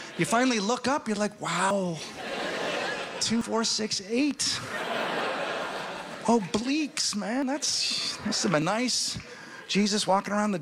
You finally look up, you're like, wow, two, four, six, eight. Obliques, man. That's, that's a nice Jesus walking around the